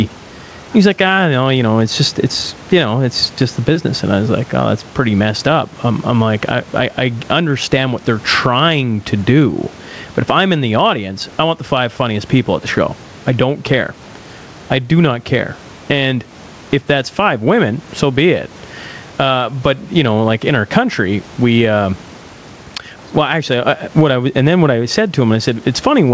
He's like, I ah, know, you know, it's just, it's, you know, it's just the business. And I was like, oh, that's pretty messed up. I'm, I'm like, I, I, I understand what they're trying to do. But if I'm in the audience, I want the five funniest people at the show. I don't care. I do not care. And if that's five women, so be it. Uh, but you know, like in our country, we uh, well, actually, uh, what I w- and then what I said to him, I said, "It's funny